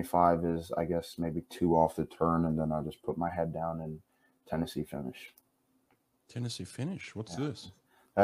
25 is, I guess, maybe two off the turn. And then I just put my head down and Tennessee finish. Tennessee finish. What's yeah. this?